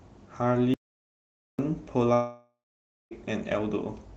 Harley Polar and Aldo